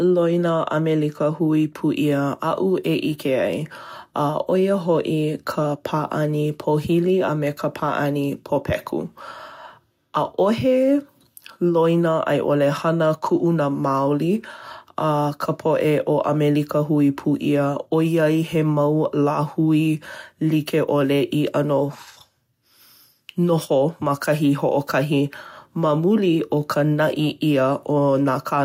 loina ʻAmelika Hui Pū ʻIa aʻu e ʻike ai, ʻo ia hoʻi ka pāʻani pōhili a me ka pāʻani pōpeku. ʻAʻohe loina a i ʻole hana kuʻuna maoli a ka poʻe o ʻAmwlika Hui Pū ʻia ʻoiai he mau lāhui like ʻole i ʻano noho ma kahi hoʻokahi ma muli o ka naʻi ʻia o nā